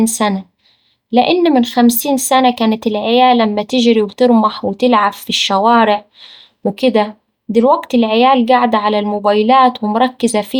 سنة لأن من خمسين سنة كانت العيال أما تجري وترمح وتلعب في الشوارع وكدا دلوقتي العيال قاعدة على الموبايلات ومركزة فيها